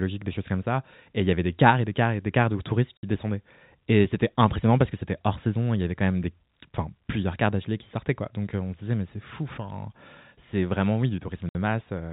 des choses comme ça, et il y avait des quarts et des quarts et des cars de touristes qui descendaient. Et c'était impressionnant parce que c'était hors saison, il y avait quand même des, enfin, plusieurs quarts d'affilée qui sortaient, quoi. Donc, euh, on se disait, mais c'est fou, c'est vraiment, oui, du tourisme masse euh,